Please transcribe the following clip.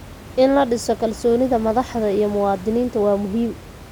In la dhiso kalsoonida madaxda iyo muwaadiniinta waa muhiim.